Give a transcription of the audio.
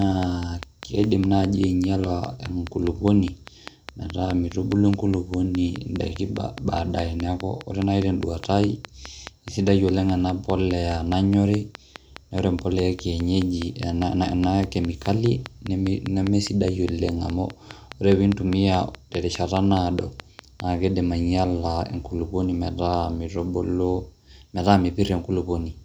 naa kiidm naaji ainyala enkulukoni metaa mitubulu enkulukoni ndaiki baadaye. Neeku ore nai te nduata ai naa kesidai ena polea nanyori, ore embolea e kienyeji ena e kemikali nemesidai oleng' amu ore pee intumia terishata naado naake idim ainyala enkukoni metaa mitubulu metaa mepir enkulukoni.